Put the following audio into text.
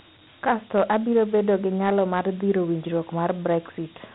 Kasto obiro bedo gi nyalo mar dhiro winjruok mar Brexit